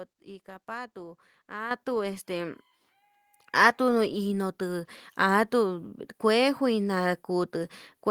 ikapatu atuu este atu no ino'o, tuu atu kue njuina kutu